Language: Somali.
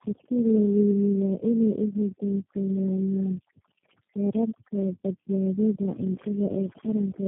Ganacsatada waaweyni waa inay u hoggaansamaan xeerarka badbaadada cuntada ee qaranka